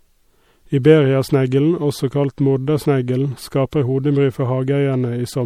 Iberiasneglen, også kalt mordersneglen, skaper hodebry for hageeierne i